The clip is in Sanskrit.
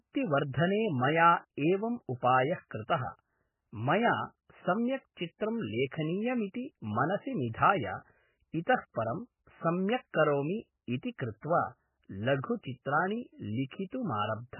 प्रवृत्तिवर्धने मया एवम् उपायः कृतः मया सम्यक् चित्रं लेखनीयमिति मनसि निधाय इतः परं सम्यक्करोमि इति कृत्वा लघुचित्राणि लिखितुमारब्धवती